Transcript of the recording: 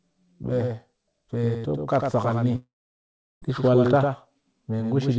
ɓe pe ti mop kat sakal ni di swaul ta me ngu di